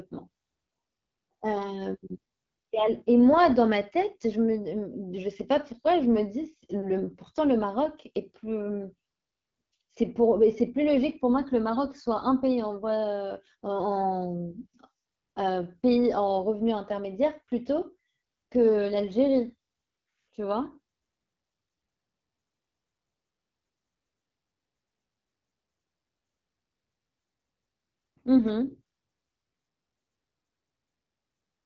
développement. Euh, et, al- et moi, dans ma tête, je me, je sais pas pourquoi, je me dis, le, pourtant, le Maroc est plus C'est pour, mais c'est plus logique pour moi que le Maroc soit un pays en voie, euh, en, euh, pays en revenu intermédiaire plutôt que l'Algérie, tu vois? Mhm.